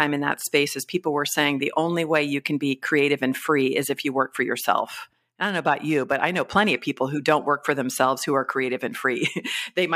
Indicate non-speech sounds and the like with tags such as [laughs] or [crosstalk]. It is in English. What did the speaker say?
time in that space is people were saying the only way you can be creative and free is if you work for yourself. I don't know about you, but I know plenty of people who don't work for themselves who are creative and free. [laughs] they